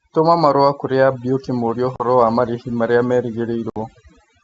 Tũma marũa kũrĩ abdi ũkĩmũũria ũhoro wa marĩhĩ marĩa merĩgĩrĩrũo